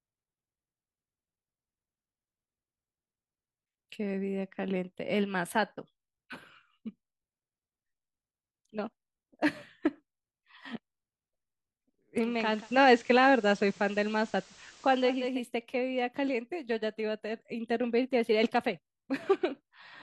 Qué bebida caliente. El masato, ¿no? Y me encanta. No, es que la verdad soy fan del masato. Cuando dijiste qué bebida caliente, yo ya te iba a te- interrumpir y te iba a decir el café.